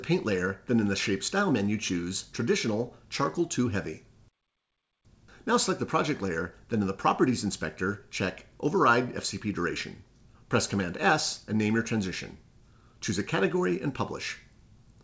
paint layer, then in the Shape Style menu choose Traditional Charcoal Too Heavy. Now select the project layer, then in the Properties Inspector, check Override FCP Duration. Press Command-S and name your transition. Choose a category and publish.